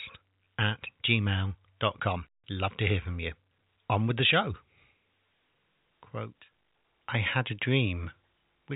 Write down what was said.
at gmail.com. Love to hear from you. On with the show. Quote I had a dream, which